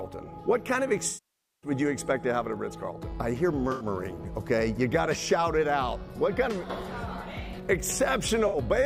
Carlton. What kind of would you expect to have at a Ritz Carlton? I hear murmuring, okay? You gotta shout it out. What kind of. Exceptional, bam,